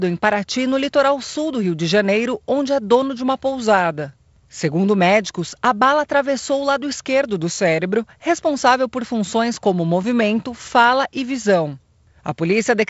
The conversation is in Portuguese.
em Paraty, no litoral sul do Rio de Janeiro, onde é dono de uma pousada. Segundo médicos, a bala atravessou o lado esquerdo do cérebro, responsável por funções como movimento, fala e visão. A polícia